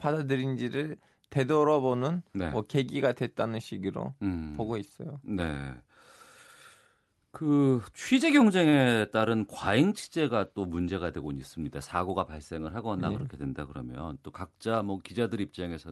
받아들인지를 되돌아보는 네. 뭐 계기가 됐다는 시기로 음. 보고 있어요. 네. 그 취재 경쟁에 따른 과잉 취재가 또 문제가 되고 있습니다. 사고가 발생을 하거나 네. 그렇게 된다 그러면 또 각자 뭐 기자들 입장에서는